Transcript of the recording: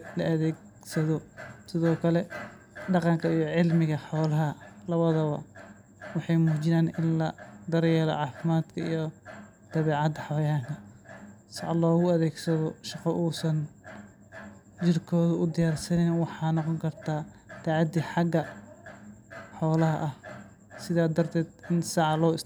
miisaanka